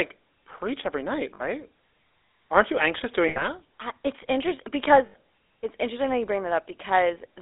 like preach every night, right? Aren't you anxious doing that? Uh, it's interesting because it's interesting that you bring that up because